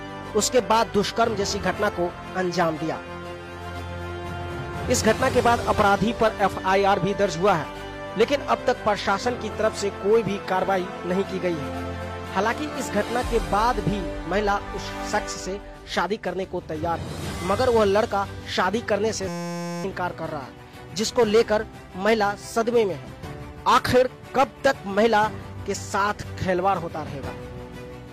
उसके बाद दुष्कर्म जैसी घटना को अंजाम दिया इस घटना के बाद अपराधी पर एफआईआर भी दर्ज हुआ है लेकिन अब तक प्रशासन की तरफ से कोई भी कार्रवाई नहीं की गई है हालांकि इस घटना के बाद भी महिला उस शख्स से शादी करने को तैयार है मगर वह लड़का शादी करने से इनकार कर रहा है जिसको लेकर महिला सदमे में है आखिर कब तक महिला के साथ खेलवाड़ होता रहेगा